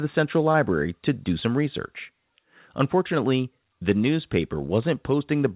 the Central Library to do some research. Unfortunately, the newspaper wasn't posting the